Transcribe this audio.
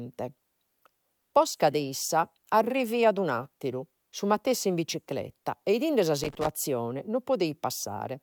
Posca de issa arriviat un'atteru, su matessi in bicicletta, e 'idende sa situazione no poteit passare.